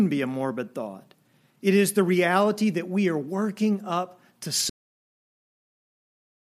be a morbid thought. It is the reality that we are working up to something